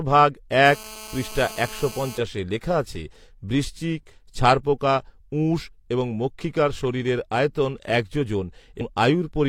ভাগ এক পৃষ্ঠা একশো পঞ্চাশে লেখা আছে, বৃশ্চিক, ছারপোকা, উঁশ এবং মক্ষিকার শরীরের আয়তন এক যোজন আয়ুর